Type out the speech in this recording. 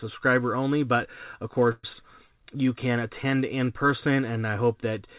subscriber only. But of course, you can attend in person, and I hope that